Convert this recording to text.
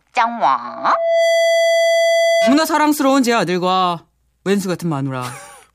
곧장 와. 너무나 사랑스러운 제 아들과 왼수 같은 마누라.